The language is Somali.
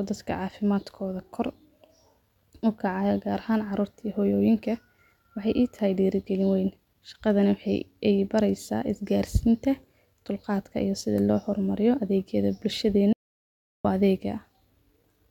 caafimaadku waxay kaalin weyn ku leeyihiin daaweynta bukaanada, la socodka xaaladooda, iyo bixinta daryeel joogto ah.